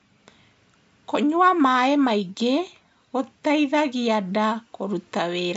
kũnyua maĩ maĩ ngi gutaithagia ndaa kũrũta wĩra